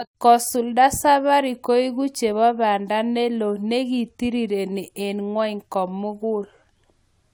kotko sulda sapari , koegu chepo pa-anda nelo negi tirireni en ngwenykomugul